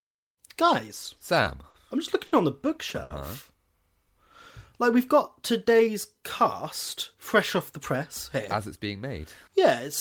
guys, Sam. I'm just looking on the bookshelf. Like we've got today's cast fresh off the press here. As it's being made. yeah, it's